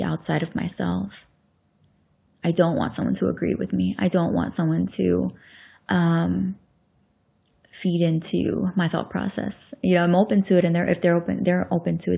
outside of myself. I don't want someone to agree with me. I don't want someone to um, feed into my thought process. You know, I'm open to it, and they're if they're open, they're open to it